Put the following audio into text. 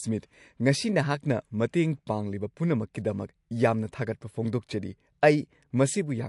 Smith, ꯉꯁꯤ ꯅꯍꯥꯛꯅ ꯃꯇꯦꯡ ꯄꯥꯡꯂꯤꯕ ꯄꯨꯝꯅꯃꯛꯀꯤꯗꯃꯛ ꯌꯥꯝꯅ ꯊꯥꯒꯠꯄ ꯐꯣꯡꯗꯣꯛꯆꯔꯤ꯫ ꯑꯩ ꯃꯁꯤꯕꯨ ꯌꯥꯝꯅ